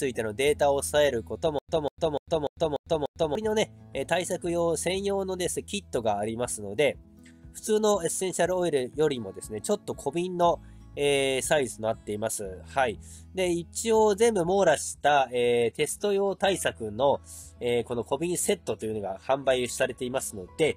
いてのデータを抑えることもりのね、え対策用専用のですね、キットがありますので、普通のエッセンシャルオイルよりもですね、ちょっと小瓶の、えー、サイズとなっています。はい。で、一応全部網羅した、えー、テスト用対策の、えー、この小瓶セットというのが販売されていますので、